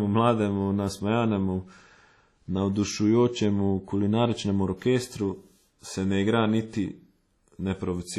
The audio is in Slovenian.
mlademu, nasmejanemu, navdušujočemu kulinaričnemu orkestru, se ne igra niti ne provocira.